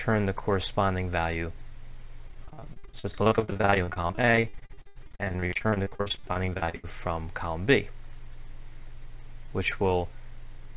return the corresponding value. Um, so it's going to look up the value in column A and return the corresponding value from column B which will